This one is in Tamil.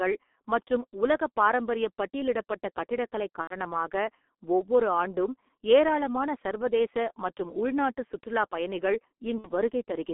மற்றும் உலக பாரம்பரியப் பட்டியலிடப்பட்ட கட்டிடக்கலை காரணமாக ஒவ்வொரு ஆண்டும் ஏராளமான சர்வதேச மற்றும் உள்நாட்டு சுற்றுலாப் பயணிகள் இங்கு வருகை